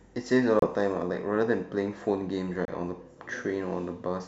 it saves a lot of time lah like rather than playing phone games right on the train on the bus